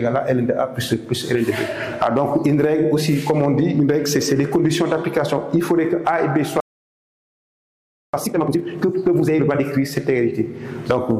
égal à ln de a plus, ln de b. donc une règle aussi, comme on dit, une règle, c'est des conditions d'application. Il faudrait que a et b soient strictement positifs, que, que vous ayez le droit d'écrire cette égalité. Donc